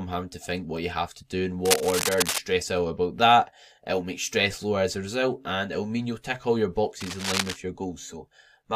having to think what you have to do in what order and stress out about that. It'll make stress lower as a result and it'll mean you'll tick all your boxes in line with your goals. So my